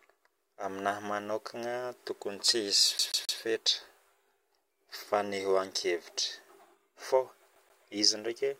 aminahy manokagna tokony tsy hisy fetra ny fanehoankevitry fao izy ndraiky